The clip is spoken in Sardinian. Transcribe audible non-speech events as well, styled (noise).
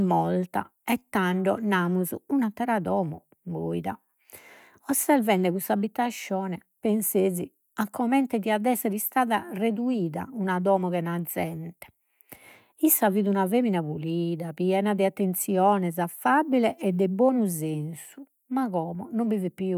morta e tando namus, un'attera domo boida. Osservende cuss'abbitascione pensesi a comente (unintelligible) istada reduida una domo chena zente. Issa fit una femina pulida, piena de attenziones, affabile e de bonu sensu, ma como no bi fit pius.